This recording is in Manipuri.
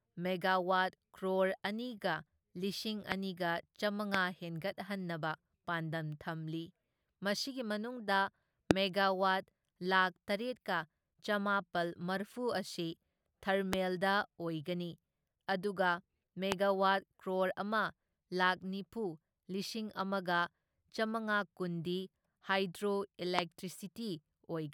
ꯃꯦꯒꯥꯋꯥꯠ ꯀ꯭ꯔꯣꯔ ꯑꯅꯤꯒ ꯂꯤꯁꯤꯡ ꯑꯅꯤꯒ ꯆꯥꯝꯃꯉꯥ ꯍꯦꯟꯒꯠꯍꯟꯅꯕ ꯄꯥꯟꯗꯝ ꯊꯝꯂꯤ, ꯃꯁꯤꯒꯤ ꯃꯅꯨꯡꯗ ꯃꯦꯒꯥꯋꯥꯠ ꯂꯥꯛꯈ ꯇꯔꯦꯠꯀ ꯆꯥꯝꯃꯥꯄꯜ ꯃꯔꯐꯨ ꯑꯁꯤ ꯊꯔꯃꯦꯜꯗ ꯑꯣꯏꯒꯅꯤ, ꯑꯗꯨꯒ ꯃꯦꯒꯥꯋꯥꯠ ꯀ꯭ꯔꯣꯔ ꯑꯃ ꯂꯥꯛꯈ ꯅꯤꯐꯨ ꯂꯤꯁꯤꯡ ꯑꯃꯒ ꯆꯥꯝꯃꯉꯥꯀꯨꯟꯗꯤ ꯍꯥꯏꯗ꯭ꯔꯣꯏꯂꯦꯛꯇ꯭ꯔꯤꯁꯤꯇꯤ ꯑꯣꯏꯒꯅꯤ꯫